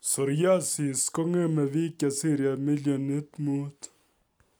Psoriasis kong'eme bik chesire millioni tano